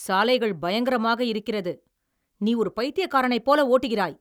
சாலைகள் பயங்கரமாக இருக்கிறது, நீ ஒரு பைத்தியக்காரனைப் போல ஓட்டுகிறாய்!